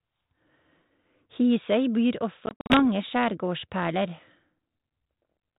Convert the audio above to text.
Hisøy byr også på mange skjærgårdsperler.